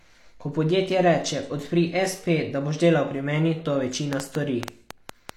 Ko podjetje reče, odpri espe, da boš delal pri meni, to večina stori.